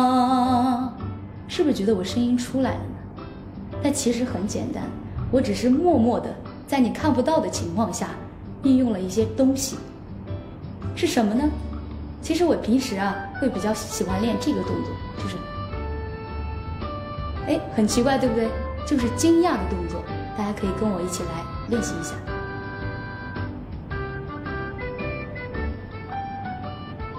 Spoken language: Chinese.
是不是觉得我声音出来了呢？那其实很简单，我只是默默的在你看不到的情况下，应用了一些东西。是什么呢？其实我平时啊，会比较喜欢练这个动作。哎，很奇怪，对不对？就是惊讶的动作，大家可以跟我一起来练习一下。